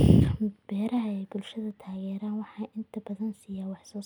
Beeraha ay bulshadu taageerto waxay inta badan siiyaan wax soo saar cusub xaafadaha